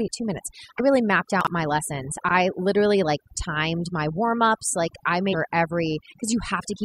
at two minutes. really mapped out my lessons. I literally like timed my warm ups. Like I made sure every, because you have to keep